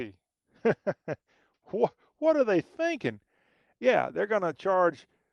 what, what are they thinking? Yeah, they're going to charge